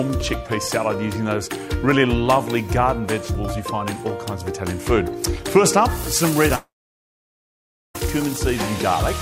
chickpea salad using those really lovely garden vegetables you find in all kinds of Italian food. First up, some red cumin seeds and garlic.